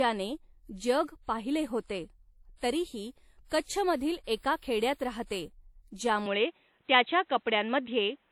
ज्याने 'जग पाहिले होते' तरीही कच्छमधील एका खेड्यात राहते, ज्यामुळे त्याच्या कपड्यांमध्ये